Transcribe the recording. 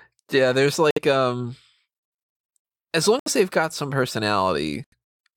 yeah, there's like um as long as they've got some personality,